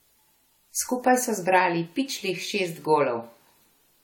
Skupaj so zbrali pičlih šest golov!